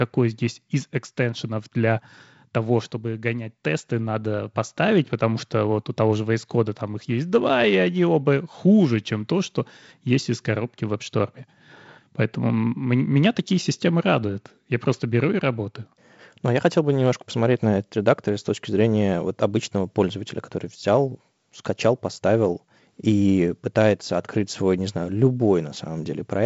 какой здесь из экстеншенов для того, чтобы гонять тесты, надо поставить, потому что вот у того же VS Code там их есть два, и они оба хуже, чем то, что есть из коробки в App Store. Поэтому меня такие системы радуют. Я просто беру и работаю. Но ну, а я хотел бы немножко посмотреть на этот редактор с точки зрения вот обычного пользователя, который взял, скачал, поставил и пытается открыть свой, не знаю, любой на самом деле